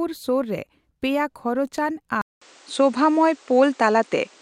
ᱥᱳᱨᱨᱮ ᱯᱮᱭᱟ ᱠᱷᱚᱨᱚᱪᱟᱱ ᱟᱨ ᱥᱳᱵᱷᱟᱢᱚᱭ ᱯᱳᱞ ᱛᱟᱞᱟᱛᱮ